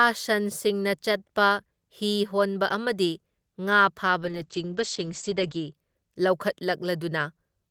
ꯁꯟꯁꯤꯡꯅ ꯆꯠꯄ, ꯍꯤ ꯍꯣꯟꯕ ꯑꯃꯗꯤ ꯉꯥ ꯐꯥꯕꯅꯆꯤꯡꯕꯁꯤꯡꯁꯤꯗꯒꯤ ꯂꯧꯈꯠꯂꯛꯂꯗꯨꯅ